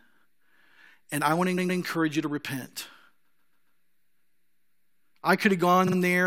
And I want to encourage you to repent. I could have gone there